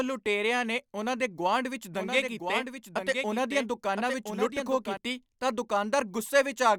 ਲੁਟੇਰਿਆਂ ਨੇ ਉਨ੍ਹਾਂ ਦੇ ਗੁਆਂਢ ਵਿੱਚ ਦੰਗੇ ਕੀਤੇ ਅਤੇ ਉਨ੍ਹਾਂ ਦੀਆਂ ਦੁਕਾਨਾਂ ਵਿੱਚ ਲੁੱਟ ਖੋਹ ਕੀਤੀ ਤਾਂ ਦੁਕਾਨਦਾਰ ਗੁੱਸੇ ਵਿੱਚ ਆ